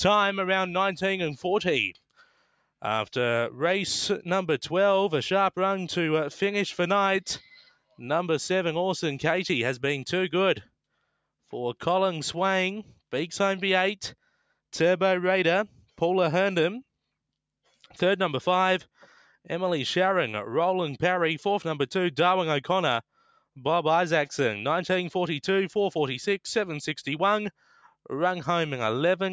Time around 19 and 40. After race number 12, a sharp run to uh, finish for night. Number 7, Orson Katie, has been too good. For Colin Swain, Beaks Home V8, Turbo Raider, Paula Herndon. Third, number 5, Emily Sharon, Roland Parry. Fourth, number 2, Darwin O'Connor. Bob Isaacson, 1942, 446, 761, rung home in